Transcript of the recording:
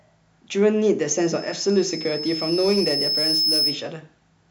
children need that sense of absolute security from knowing that their parents love each other